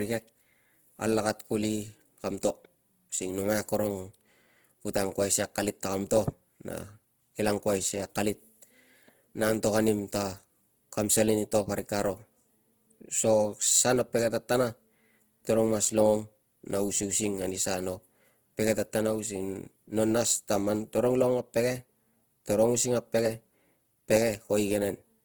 rikek alakat kuli kam to using numai akorong kuta angkuai si akalit ta kam to na kila angkuai si akalit na antok anim ta kam selen i to parik ka ro. So sa no pege tatana tarong mas longong na usiusing ani sa no pege tatana using no nas ta man tarong longong a pege, tarong using a pege, pege ko igenen,